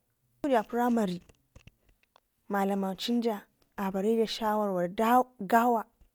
tun ja Primary malamancinja a bariwa shawarwari gawa